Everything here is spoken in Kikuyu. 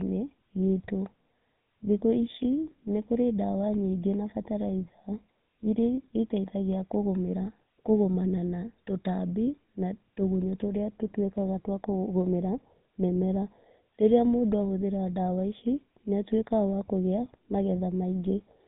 gitũ. Thikũ ici nĩkũrĩ ndawa nyingĩ na bataraitha iria iteithagia kũgomana na tũtambi na tũgunyũ tũrĩa tũtuĩkaga twakũgũmĩra mĩmera. Rĩrĩa mũndũ ahũthĩra ndawa ici nĩatuĩkaga wakũgĩa na magetha maingĩ.